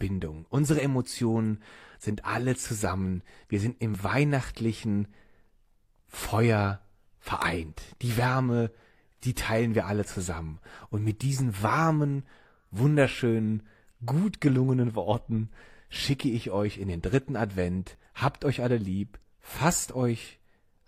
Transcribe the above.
Verbindung. Unsere Emotionen sind alle zusammen. Wir sind im weihnachtlichen Feuer vereint. Die Wärme, die teilen wir alle zusammen. Und mit diesen warmen, wunderschönen, gut gelungenen Worten schicke ich euch in den dritten Advent. Habt euch alle lieb, fasst euch